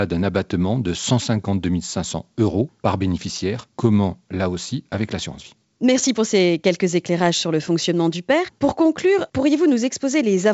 d'un abattement de 152 500 euros par bénéficiaire, commun là aussi avec l'assurance vie. Merci pour ces quelques éclairages sur le fonctionnement du père. Pour conclure, pourriez-vous nous exposer les